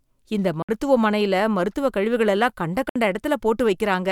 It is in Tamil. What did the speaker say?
இந்த மருத்துவமனையில் மருத்துவக் கழிவுகள் எல்லாம் கண்ட கண்ட இடத்துல போட்டு வைக்கிறாங்க